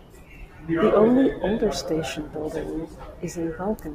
The only older station building is in Valkenburg.